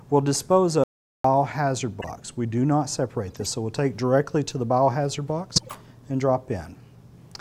we'll dispose of biohazard box. We do not separate this, so we'll take directly to the biohazard box and drop in.